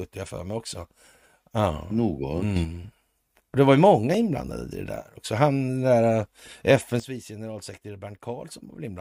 70 jag för mig också. Ja. Något. Mm. Och det var ju många inblandade i det där också. Han där eh, FNs vice generalsekreterare Bernt Karlsson var väl